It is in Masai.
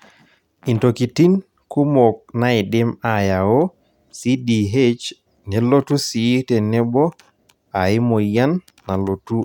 intokitin kumok naidim ayaau CDH nelotu sii tenebo ae moyian nalotu